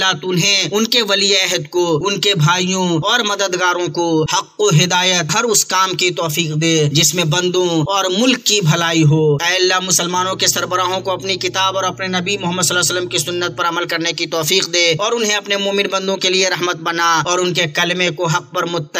तुम्हें उनके वली अहद को उनके भाइयों और मददगारों को हक को हिदायत हर उस काम की तोफीक दे जिसमे बंदों और मुल्क की भलाई हो अल्लाह मुसलमानों के सरबराहों को अपनी किताब और अपने नबी मोहम्मद की सुन्नत पर अमल करने की तोफीक दे और उन्हें अपने मुमिन मोमिन बंदों के लिए रहमत बना और उनके कलमे को हक पर मुतहद